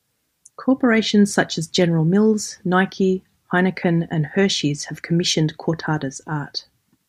Corporations such as General Mills, Nike, Heineken and Hershey's have commissioned Cortada's art.